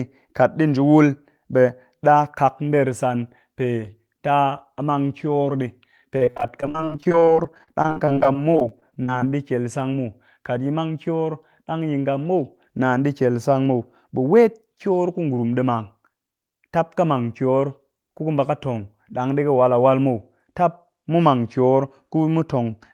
kat ɗi nji wul ɓe ɗa kak nder san, pe ti a mang kyor ɗii pe kat ka mang kyor ɗang ka ngam muw naan ɗi kyel sang muw, kat yi mang kyor ɗang dang yi ngam muw naan di kyel sang muw, ɓe wet kyor ku ngurum ɗi mang tap ka mang kyor ku ka mba ka tong ɗang ɗi ka wal a wal muw tap mu mang kyor ku mu tong